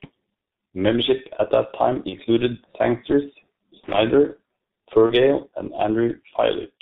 Membership at that time included Sangster, Snyder, Furgale, and Andrew Filyk.